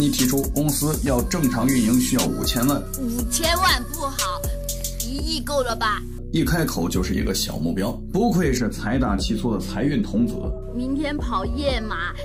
尼提出，公司要正常运营需要五千万，五千万不好。一亿够了吧？一开口就是一个小目标，不愧是财大气粗的财运童子。明天跑夜马，